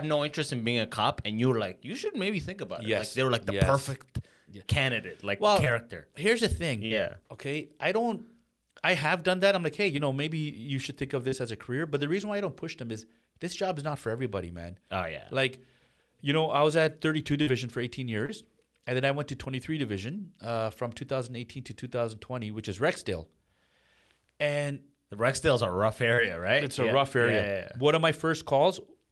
no interest in being a cop and you're like, you should maybe think about it? Yes. Like they were like the yes. perfect yeah. candidate, like well, character. Here's the thing. Yeah. Okay. I don't I have done that. I'm like, hey, you know, maybe you should think of this as a career. But the reason why I don't push them is this job is not for everybody, man. Oh yeah. Like, you know, I was at 32 division for 18 years, and then I went to 23 division uh, from 2018 to 2020, which is Rexdale. And the Rexdale's a rough area, right? It's a yeah. rough area. Yeah, yeah, One of my first calls